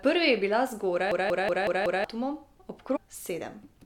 prvi je bila zgoraj, datumom, obkrožena sedem.